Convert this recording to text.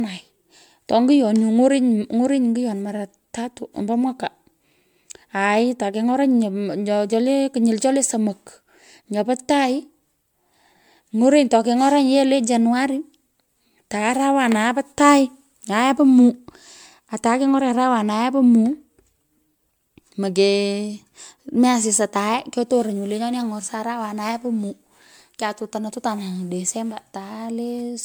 to nguyon nyu ng’orenyi nguyon mara tatu. alai takeng'oranyi nyo, nyo, cholee kinyil cholee somok. Nyopo tai, ng’orenyi, tokengoranyi ye le january tae le arawanae po tai nyae po müü. Atae keny’oronyi arawanae po muu, mokee, mi asis atade, kyotoron nyu lenyoni ang'oran arawanae po muu, kyatutanan tutunai disemba tae le